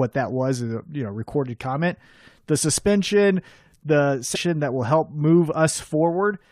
that was, you know, recorded comment, the suspension, the salary organization that will help move us forward.